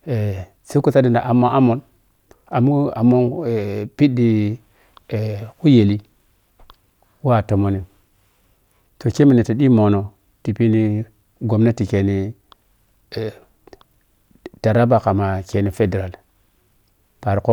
eh sai kusama ammah mu amun eh kuyel wɛ atommoni kye mile ta ɗhima ti philli gomnati kheni eh taraba khama fedral paari